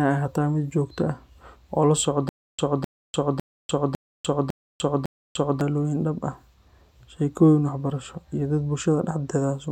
inay ahaataa mid joogto ah oo la socda tusaalooyin dhab ah, sheekooyin waxbarasho, iyo dad bulshada dhexdeeda